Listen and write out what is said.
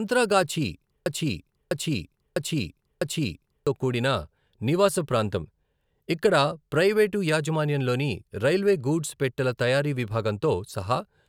సంత్రాగాఛీ కూడిన నివాస ప్రాంతం, ఇక్కడ ప్రైవేటు యాజమాన్యంలోని రైల్వే గూడ్స్ పెట్టెల తయారీ విభాగంతో సహా